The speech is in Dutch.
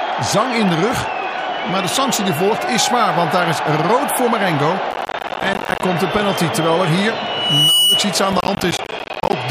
zang in de rug. Maar de sanctie die volgt is zwaar, want daar is rood voor Marengo. En er komt een penalty, terwijl er hier nauwelijks iets aan de hand is. Ook